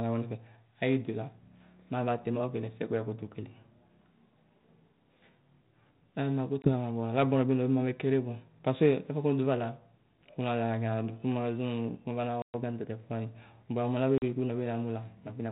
keleɛsɛdiɛ yakutuokele. Alɛnɛ akekele amɛ mua labɔnɔbi nimabe kele koa 'pasee' ɛfuɛ ku miduvlala unaɣiɣanya kumaʒɔ nu wuabawɔ ɛga nu tatɛfuwani; bua mulabeyui ɛɖiɛ nɔbi namula nɔbi na